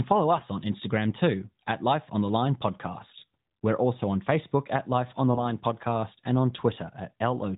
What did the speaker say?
follow us on Instagram too, at Life on the Line Podcast. We're also on Facebook at Life on the Line Podcast and on Twitter at